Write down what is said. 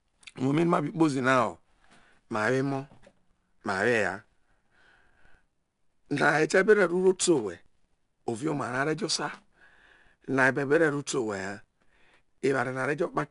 uwo mi no ma be kpozi na ho ma wo emo̱ ma wo eya no aye te be re̱ ro ro te owhe orieoma ro re jo̱ sa no agbe̱ be rerote ow na ewa re jo kpakri